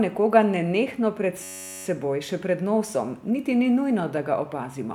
nekoga nenehno pred seboj, še pred nosom, niti ni nujno, da ga opazimo.